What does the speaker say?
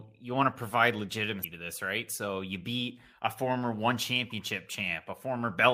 you want to provide legitimacy to this, right? So you beat a former one championship champ, a former